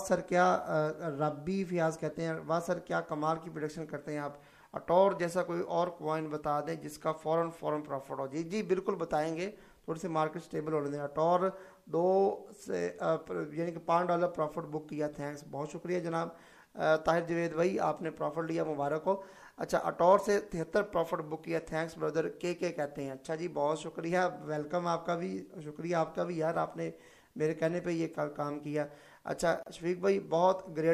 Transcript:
sir क्या रबी फियाज कहते हैं वाह सर क्या कमाल की प्रोडक्शन करते हैं आप अटोर जैसा कोई और क्वाइन बता दें जिसका फ़ौर फ़ौर प्रॉफिट हो जी जी बिल्कुल बताएंगे थोड़ी सी मार्केट स्टेबल हो रही अटोर दो से यानी कि पाँच डॉलर प्रॉफिट बुक किया थैंक्स बहुत शुक्रिया जनाब ताहिर जवेद भाई आपने प्रॉफिट लिया मुबारक हो अच्छा अटौर से तिहत्तर प्रॉफिट बुक किया थैंक्स ब्रदर के के कहते हैं अच्छा जी बहुत शुक्रिया वेलकम आपका भी शुक्रिया आपका भी यार आपने मेरे कहने पे ये काम किया अच्छा शफीक भाई बहुत ग्रेट